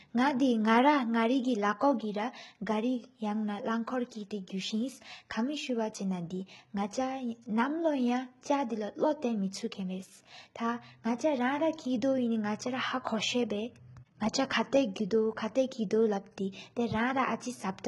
ཡང་ན་ལན་འཁོར་སྐད་དེ་གུ་ས་ཨིནས། ཁ་མི་སུ་ཅ་ཕྱེ་ན་དི་སྔགས་ཅག་གི། ནམ་ལོ་ཡང་ཆགས་དེ་ལོ་ལོ་སྟེགས་མེ་ཆུ་སྐེམ་འབར། ཐ་ཧ་སྔགས་ཅག་རང་ལ་སྐད་དེ་ཡེ་ནི་དེ། སྔགས་ཅག་ར་ཧ་ཀོ་ས་བར་སྔགས་ཅག་ཀ་ཏ་ཀུ་དན། སྔགས་ཅག་ཀ་ཏ་ས་ཀི་ཀེ་དེའི་རང་སྐུ་ར་ཨ་ཅིག།